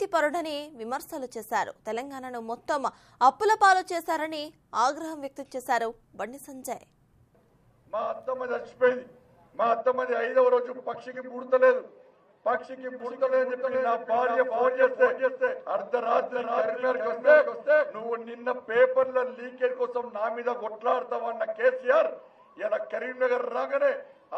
అవినీతిపరుడని విమర్శలు చేశారు తెలంగాణను మొత్తం అప్పుల పాలు చేశారని ఆగ్రహం వ్యక్తం చేశారు బండి సంజయ్ మా అత్తమ్మ చచ్చిపోయింది మా అత్తమ్మది ఐదవ రోజు పక్షికి పూడతలేదు పక్షికి ముడతలేని చెప్పి నా భార్య ఫోన్ చేస్తే అర్ధరాత్రి కరీంనగర్కి వస్తే నువ్వు నిన్న పేపర్ల లీకేజ్ కోసం నా మీద కొట్లాడతావన్న కేసీఆర్ ఇలా కరీంనగర్ రాగానే